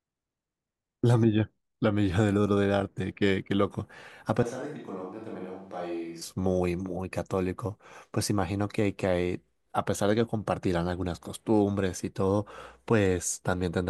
La milla, la milla del oro del arte, qué, qué loco. A pesar de que Colombia también es un país muy, muy católico, pues imagino que, hay que hay, a pesar de que compartirán algunas costumbres y todo, pues también tendrán